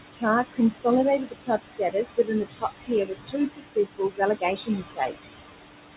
Cha consolidated the club's status within the top tier with two successful relegation escapes.